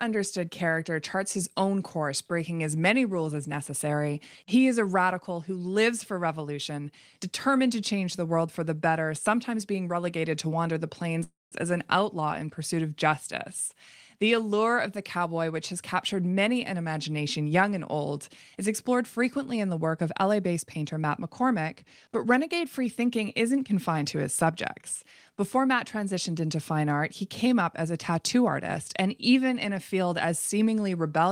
misunderstood character charts his own course, breaking as many rules as necessary. He is a radical who lives for revolution, determined to change the world for the better, sometimes being relegated to wander the plains as an outlaw in pursuit of justice. The allure of the cowboy, which has captured many an imagination, young and old, is explored frequently in the work of LA based painter Matt McCormick, but renegade free thinking isn't confined to his subjects. Before Matt transitioned into fine art, he came up as a tattoo artist. And even in a field as seemingly rebellious